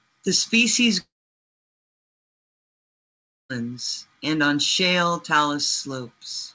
The species woodlands and on shale talus slopes.